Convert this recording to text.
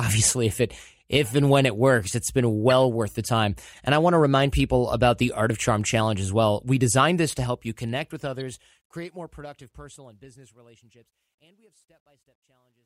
obviously if it, if and when it works, it's been well worth the time. And I want to remind people about the Art of Charm Challenge as well. We designed this to help you connect with others, create more productive personal and business relationships, and we have step by step challenges